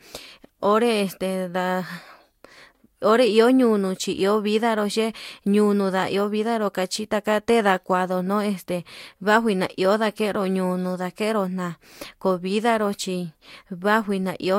onre este nda'a onre iho ñunu chí iho vindaru yee ñunu nda iho vindaru kachi takate tendakunro no este vanjuina iho ndakenro ñunu ndakero na'a, ovindaró chi vanjuina ihó